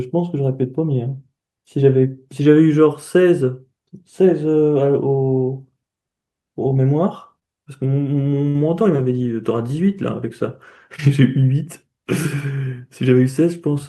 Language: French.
je pense que j'aurais pu être premier. hein. Si j'avais si j'avais eu genre 16, 16 euh, à- au, au mémoire, parce que mon, mon mentor, il m'avait dit, euh, t'auras 18 là avec ça. J'ai eu 8. Si j'avais eu 16, je pense,